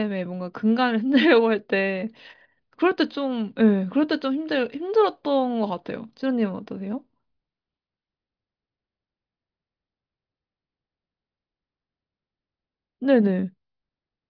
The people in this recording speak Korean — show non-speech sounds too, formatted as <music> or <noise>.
뭔가 근간을 <laughs> 흔들려고 할 때 그럴 때 좀, 예, 그럴 때 좀 힘들, 힘들었던 것 같아요. 지연님은 어떠세요? 네네.